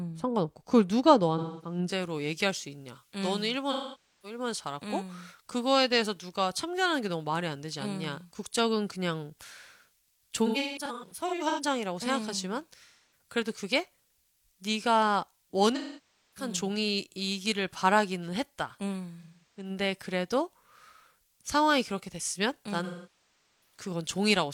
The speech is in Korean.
상관없고 그걸 누가 너한테 강제로 얘기할 수 있냐 음. 너는 일본에서 일본에서 자랐고 음. 그거에 대해서 누가 참견하는 게 너무 말이 안 되지 음. 않냐 국적은 그냥 종이 한 장 서류 한 장이라고 음. 생각하지만 그래도 그게 네가 원해서 음. 종이이기를 바라기는 했다 근데 그래도 상황이 그렇게 됐으면 나는 그건 종이라고